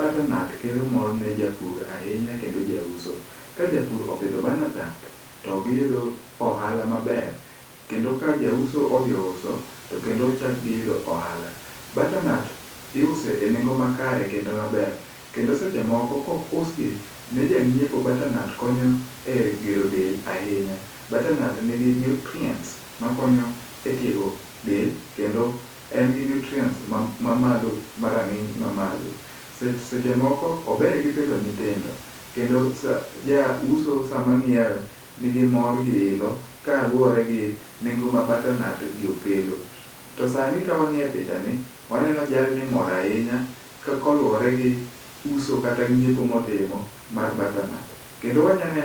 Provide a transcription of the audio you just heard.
[cs[butter nut kelo mor ne japur ahinya kendo jauso. Ka japur opidho butter nut to giyudo ohala maber, kendo ka jauso odhi ouso to kendo chak giyudo ohala. butter nut iuso e nengo makare kendo maber, kendo seche moko kaok ousgi ne janyiepo, butter nut konyo egero del ahinya. butter nut nigi nutrients makonyo e tiego del kendo en gi nutrient mamalo marang'iny mamalo. Seche moko ober gi pidho nyithindo, kendo ja uso samanyiewe nigi mor giilo kaluwore gi nengo ma butter bnut gi okelo. To sani kawang'iyo e pichani, waneno jalni mor ahinya koluwore gi uso kata ng'iepo motimo mar [cs6 butter nut. Kendo wanyalo